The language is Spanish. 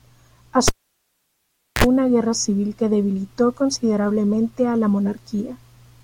A su una guerra civil que debilitó considerablemente a la monarquía.